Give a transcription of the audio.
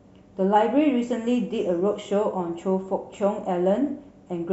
the library recently did a roadshow on Choe Fook Cheong Alan and